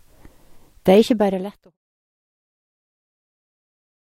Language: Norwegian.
Det er ikke bare lett å holde på dialekten sin når en er utflytter.